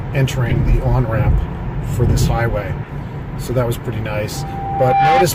entering the on-ramp for this highway so that was pretty nice. But notice